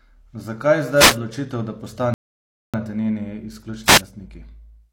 Zakaj zdaj odločitev, da postanete njeni izključni lastniki?